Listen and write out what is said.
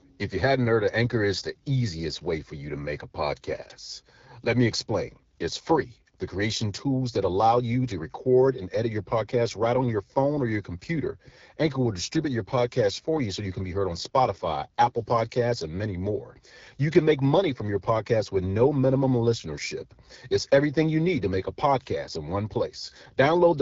If you hadn't heard of Anchor, it's the easiest way for you to make a podcast. Let me explain. It's free. The creation tools that allow you to record and edit your podcast right on your phone or your computer. Anchor will distribute your podcast for you so you can be heard on Spotify, Apple Podcasts, and many more. You can make money from your podcast with no minimum listenership. It's everything you need to make a podcast in one place. Download the